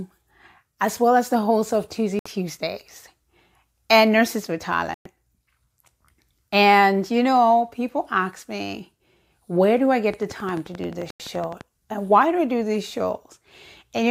as well as the host of Tuzi Tuesdays and Nurses with Talent. And you know, people ask me, where do I get the time to do this show? And why do I do these shows? And